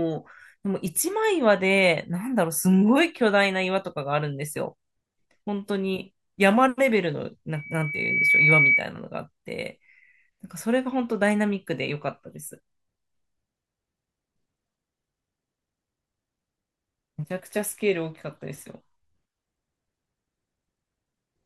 ど、でも一枚岩で、なんだろう、すんごい巨大な岩とかがあるんですよ。本当に山レベルの、な、なんて言うんでしょう、岩みたいなのがあって、なんかそれが本当ダイナミックで良かったです。めちゃくちゃスケール大きかったですよ。